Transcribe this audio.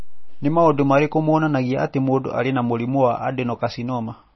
Nĩ maũndũ marĩkũ monanagia atĩ mũndũ arĩ na mũrimũ wa adenocarcinoma?